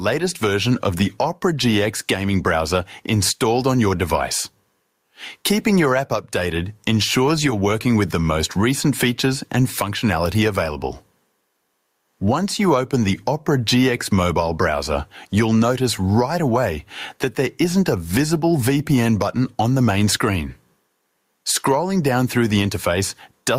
latest version of the Opera GX gaming browser installed on your device. Keeping your app updated ensures you're working with the most recent features and functionality available. Once you open the Opera GX mobile browser, you'll notice right away that there isn't a visible VPN button on the main screen. Scrolling down through the interface